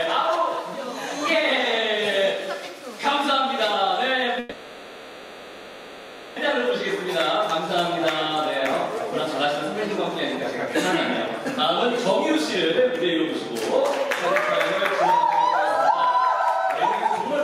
벤츠 무대위로 모시고 전타임을 진행하겠습니다. 정말